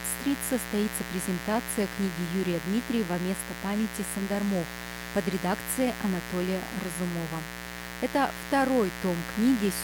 Пит-стрит состоится презентация книги Юрия Дмитриева «Место памяти Сандармох» под редакцией Анатолия Разумова. Это второй том книги.